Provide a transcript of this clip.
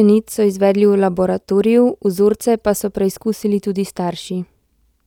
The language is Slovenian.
plenic so izvedli v laboratoriju, vzorce pa so preizkusili tudi starši.